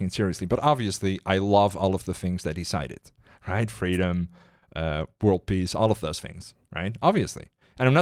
it seriously. But obviously, I love all of the things that he cited, right? Freedom, uh, world peace, all of those things, right? Obviously. And I'm not